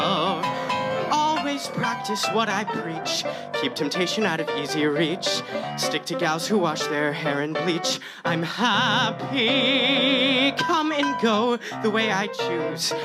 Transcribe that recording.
practice what I preach. Keep temptation out of easy reach. Stick to gals who wash their hair and bleach. I'm happy, come and go the way I choose.